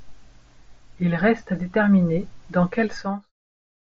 Il reste à déterminer dans quel sens joue la